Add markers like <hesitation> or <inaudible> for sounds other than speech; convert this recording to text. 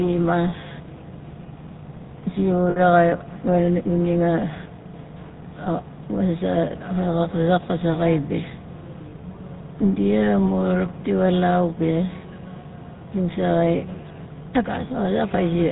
Di mas zi vaaraxai wana na- xuning <hesitation> wana za xa- zak a zaxai be dia amu rapti walau be singsaxai ka gat a xazak kai ziar